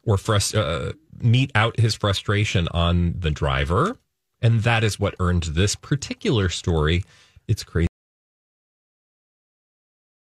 or frust- uh, meet out his frustration on the driver, and that is what earned this particular story its crazy